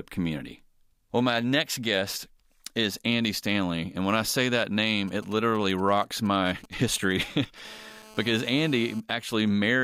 community. Well, my next guest is Andy Stanley, and when I say that name, it literally rocks my history because Andy actually married